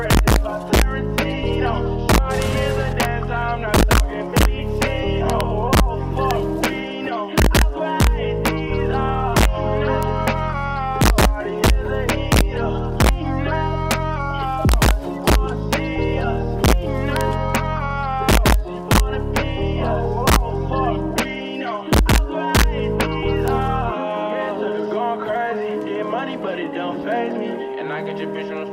me. And I get your bitch on